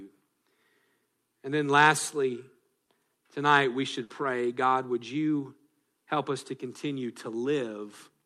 And then lastly, tonight we should pray God, would you help us to continue to live